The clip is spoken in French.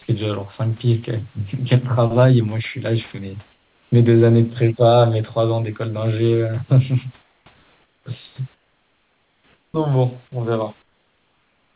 fait déjà genre 5 piges qu'elle qu'elle travaille. Et moi, je suis là, je fais mes, mes deux années de prépa, mes trois ans d'école d'ingé. euh. Donc bon, on verra.